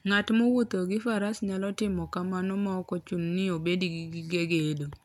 Ng'at mowuotho gi faras nyalo timo kamano maok ochuno ni obed gi gige gedo.